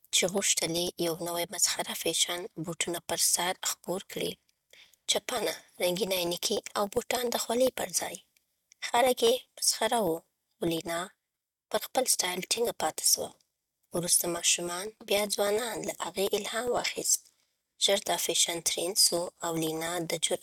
چې غوښتل یې یو نوی، مسخره فیشن “بوټونه پر سر” خپور کړي. چپنه، رنګین عینکې، او بوټان د خولۍ پر ځای! خلک یې مسخروو، خو لینا پر خپل سټایل ټینګه پاتې سوه. وروسته ماشومان، بیا ځوانان، له هغې الهام واخیست. ژر دا فیشن تریند سو، او لینا د “جرئت